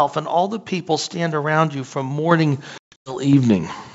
and all the people stand around you from morning till evening?